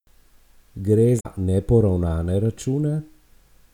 Gre neporavnane račune?